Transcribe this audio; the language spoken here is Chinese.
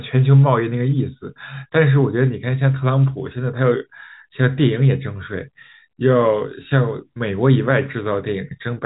全球贸易那个意思，但是我觉得你看，像特朗普现在他又像电影也征税，要向美国以外制造电影征